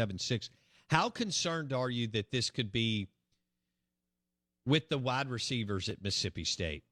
How concerned are you that this could be with the wide receivers at Mississippi State?